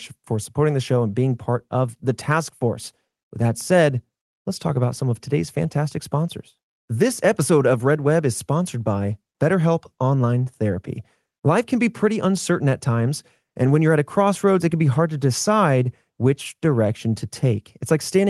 for supporting the show and being part of the task force. With that said, let's talk about some of today's fantastic sponsors. This episode of Red Web is sponsored by BetterHelp Online Therapy. Life can be pretty uncertain at times, and when you're at a crossroads, it can be hard to decide which direction to take. It's like standing